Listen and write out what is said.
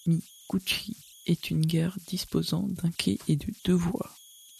est une gare disposant d'un quai et de deux voies.